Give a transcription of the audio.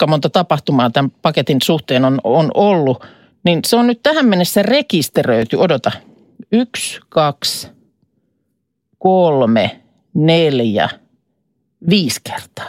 monta tapahtumaa tämän paketin suhteen on, on ollut, niin se on nyt tähän mennessä rekisteröity, odota, yksi, kaksi, kolme, neljä, viisi kertaa.